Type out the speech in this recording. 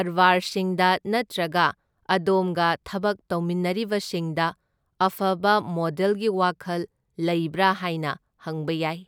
ꯀꯔꯕꯥꯔꯁꯤꯡꯗ ꯅꯠꯇ꯭ꯔꯒ ꯑꯗꯣꯝꯒ ꯊꯕꯛ ꯇꯧꯃꯤꯟꯅꯔꯤꯕꯁꯤꯡꯗ ꯑꯐꯕ ꯃꯣꯗꯦꯜꯒꯤ ꯋꯥꯈꯜ ꯂꯩꯕ꯭ꯔꯥ ꯍꯥꯏꯅ ꯍꯪꯕ ꯌꯥꯏ꯫